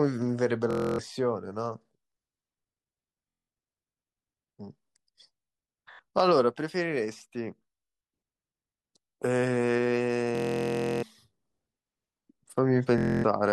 mi mi verrebbe la depressione, no? Mm. Allora, preferiresti ehm, Fammi pensare.